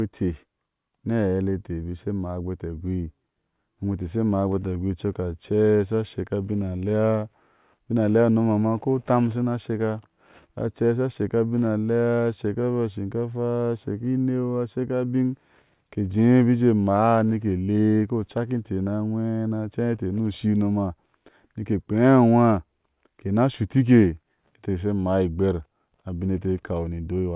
inte ni aɛle ete e bik she mahia gbeti a gui ke bik she mahi a gbeti a gui, coka a cɛi aɛi a sha sheka abina a lea ubina alɛia u nomha ma, ko utam a shi ni a sheka acɛi a ka sheka a bina alea a shki ba shinkafa, a sheki ineu, a sheka abin, ke jé bik je maa, nike le e ko cakinte na a ŋwhe, ni a cén inte ni ushi unomha, ni ke kpea anwa, ke na shutike, ke she maa igber a binete kau ni idoi,